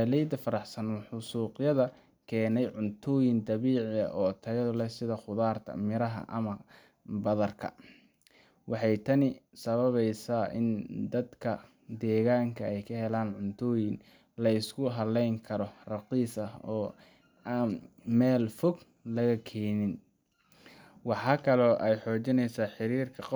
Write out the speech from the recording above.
beraleyda faraxsan wxu suqyaada kenay cuntoyin dabicii aah oo taayo leh sida qudarta, miraha ama badaarka. waxey taani sababeysa inii dadka deganka eyka helan cuntoyin laisku haleyn kara raaqis aah oo an mel foog laga kenin. waxa kaalo eey xojineysa xirika